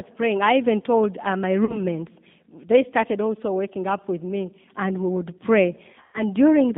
praying. I even told uh, my roommates, they started also waking up with me, and we would pray. And during